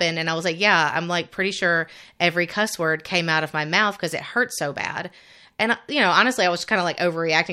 And I was like, yeah, I'm like pretty sure every cuss word came out of my mouth because it hurt so bad. And, uh, you know, honestly, I was kind of like overreacting.